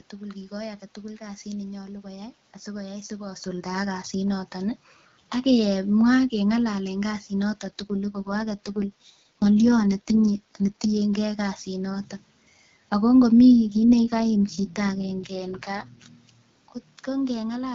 aketukul kikoi aketukul kasit nenyolu koyai asikoyai asikosuldaak kasinoton ak kemwaa keng'alalen kasinoton tukul kokoo aketukul ng'olion netieng'e kasinoton, ak ko ng'omii kii nekaim chito akeng'e en Kaa ko ng'eng'alal